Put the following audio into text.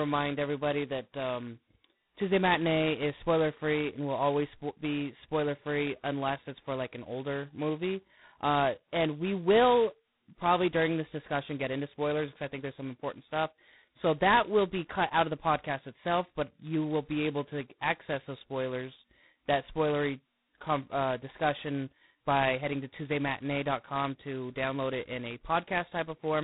remind everybody that um, Tuesday matinee is spoiler free and will always spo- be spoiler free unless it's for like an older movie. Uh, and we will probably during this discussion get into spoilers because I think there's some important stuff. So that will be cut out of the podcast itself, but you will be able to access those spoilers, that spoilery com- uh, discussion by heading to tuesdaymatinee.com to download it in a podcast type of form,